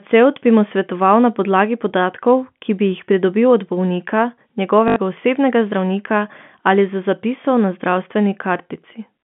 Farmacevt bi mu svetoval na podlagi podatkov, ki bi jih pridobil od bolnika, njegovega osebnega zdravnika ali z zapisov na zdravstveni kartici.